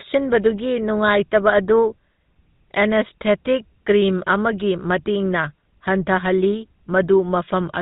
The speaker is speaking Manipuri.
ꯀꯥꯞꯁꯤꯟꯕꯗꯨꯒꯤ ꯅꯨꯡꯉꯥꯢꯇꯕ ꯑꯗꯨ ꯑꯦꯅꯁꯊꯦꯇꯤꯛ ꯀ꯭ꯔꯤꯝ ꯑꯃꯒꯤ ꯃꯇꯦꯡꯅ ꯍꯟꯊꯍꯜꯂꯤ, ꯃꯗꯨ ꯃꯐꯝ